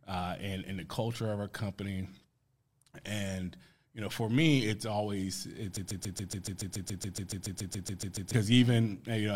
uh, and in the culture of our company. And you know, for me, it's always it's because even you know,